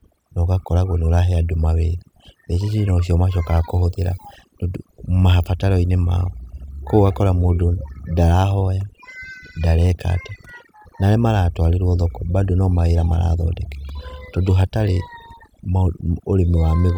na ũgakoragwo nĩ ũrahe andũ mawĩra mbeca ici no cio maciokaga kũhũthĩra mabataroinĩ mao kũogũo ũgakora mũndũ ndarahoya ndareka atĩa na arĩa maratwarĩrwo thoko bado no mawĩra marathondekerwo tondũ hatĩrĩ na ũrĩmi wamĩgũnda